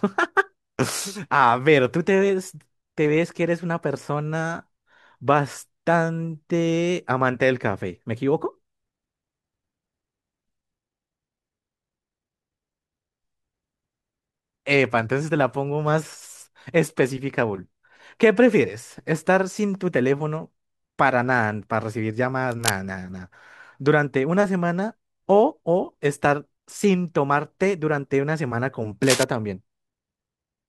A ver, tú te ves, te ves que eres una persona bastante amante del café, ¿me equivoco? Epa, entonces te la pongo más específica, Bull. ¿Qué prefieres? ¿Estar sin tu teléfono para nada, para recibir llamadas, nada, nada, nada, durante una semana o, o estar sin tomarte durante una semana completa también?